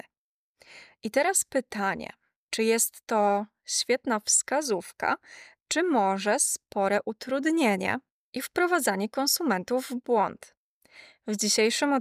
I teraz pytanie, czy jest to świetna wskazówka, czy może spore utrudnienie i wprowadzanie konsumentów w błąd. W dzisiejszym